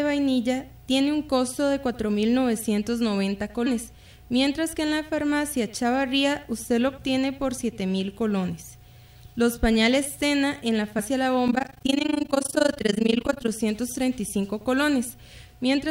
vainilla tiene un costo de 4.990 colones, mientras que en la farmacia Chavarría usted lo obtiene por 7.000 colones. Los pañales Sena en la farmacia La Bomba tienen un costo de 3.435 colones, mientras